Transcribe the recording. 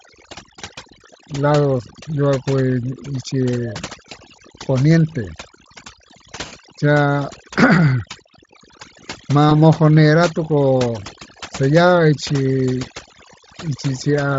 lados yakue vichí poniente cha ujun ma'a mojonerá toko xeya'a chí ichiyiá